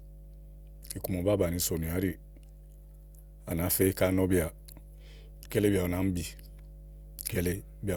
iku màa ɔwɔ bá bàni sonìà áɖì à nàá fe ka à nɔ bìàà, kele bìà nà mi bì kele bìà